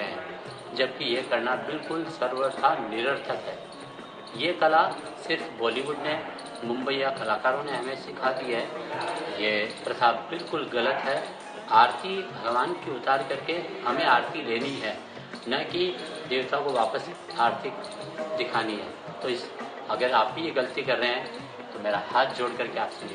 रहे हैं जबकि ये करना बिल्कुल सर्वथा निरर्थक है ये कला सिर्फ बॉलीवुड ने मुंबई या कलाकारों ने हमें सिखा दी है ये प्रथा बिल्कुल गलत है आरती भगवान की उतार करके हमें आरती लेनी है न कि देवता को वापस आरती दिखानी है तो इस अगर आप भी ये गलती कर रहे हैं तो मेरा हाथ जोड़ करके आपसे